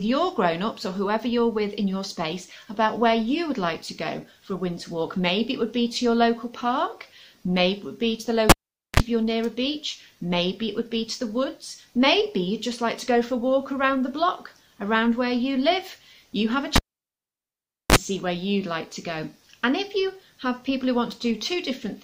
your grown ups or whoever you're with in your space about where you would like to go for a winter walk. Maybe it would be to your local park, maybe it would be to the local if you're near a beach, maybe it would be to the woods, maybe you'd just like to go for a walk around the block, around where you live. You have a see where you'd like to go. And if you have people who want to do two different